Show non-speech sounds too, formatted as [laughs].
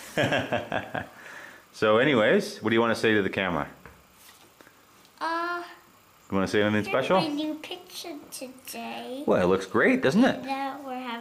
it. [laughs] so anyways, what do you want to say to the camera? You want to say anything special? my new picture today. Well, it looks great, doesn't it? Yeah, we're having